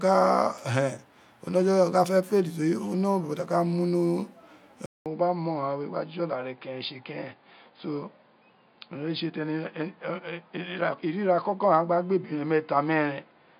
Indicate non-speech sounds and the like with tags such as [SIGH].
ka [HESITATION] o ne ojo bobo to wa ka fe fail ten o ne urun bobo ta ka mu ni emoon ghan gba mon gba jolo ara ekeren tse so owun re tse tene [HESITATION] ira ira koko ghan gba gba obiren meeta koko ghan gba gba obiren meeta meeren